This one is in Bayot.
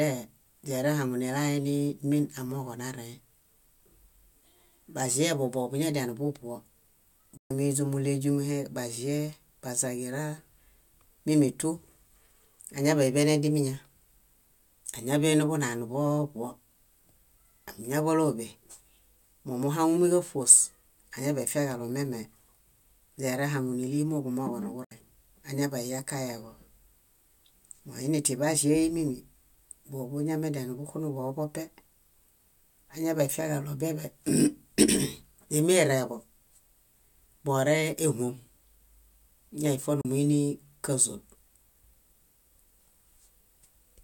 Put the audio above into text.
deeźerehaŋunilaenimin amooġo narẽe, baĵieḃo bóo buñadianuḃuḃuo, moźumuimiilegumue baĵie, bazaġira, mímitu. Áñaḃaiḃe nedimiña, áñaḃenuḃunaa nuḃooḃuo. Áñaḃoloḃe, mómuhaŋumiġaṗuos, añaḃanifiaġaɭo meme źérehaŋunilimoġumooġonuġureŋ. Añaḃaniyakaeġo. Moinitiḃaĵiei mími, boḃuñamedianiḃuxuniḃooḃope, añaḃaifiaġaɭo źimireḃo bórehuom, ñáifonumuinikazol.